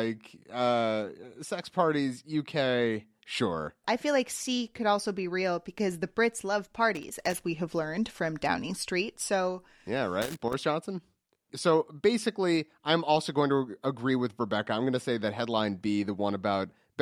like uh, sex parties UK. Sure. I feel like C could also be real because the Brits love parties, as we have learned from Downing Street. So yeah, right, Boris Johnson so basically, I'm also going to agree with Rebeca. I'm going to say that headline B, the one about